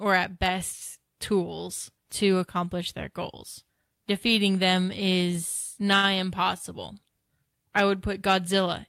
or at best tools to accomplish their goals. Defeating them is nigh impossible. I would put Godzilla